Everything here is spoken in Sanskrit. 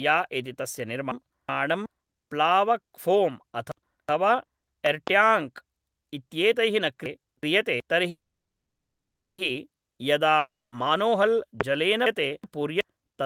यदि तस्य निर्माणं प्लावकफ़ोम् अथवा एर्ट्याङ्क् इत्येतैः न क्रियते तर्हि यदा मानोहल् जलेन पूर्यते